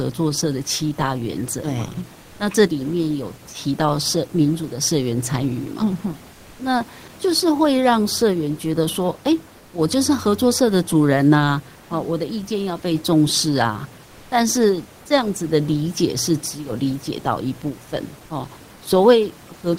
作社的七大原则吗？那这里面有提到社民主的社员参与嘛？那就是会让社员觉得说：“哎，我就是合作社的主人呐，好，我的意见要被重视啊。”但是这样子的理解是只有理解到一部分哦。所谓合